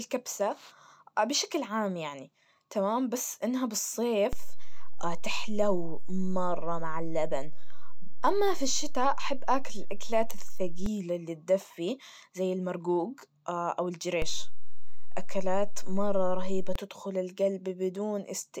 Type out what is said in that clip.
الكبسة, بشكل عام يعني, تمام؟ بس إنها بالصيف تحلو مرة مع اللبن, أما في الشتا, أحب آكل الأكلات الثقيلة اللي تدفي, زي المرقوق, أو الجريش, أكللات مرة رهيبة, تدخل الجلب بدون